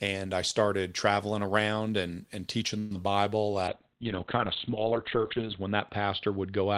and I started traveling around and, and teaching the Bible at, you know, kind of smaller churches when that pastor would go out